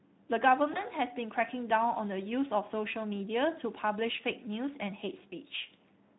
the government has been cracking down on the use of social media to publish fake news and hate speech